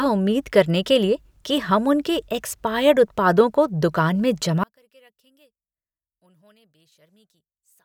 उम्मीद करने के लिए कि हम उनके एक्सपायर्ड उत्पादों को दुकान में जमा करके रखेंगे। उन्होंने बेशर्मी की